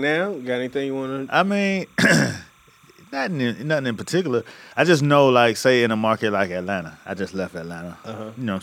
now? You got anything you want to? I mean, nothing, in, nothing in particular. I just know, like, say in a market like Atlanta, I just left Atlanta. Uh-huh. You know what I'm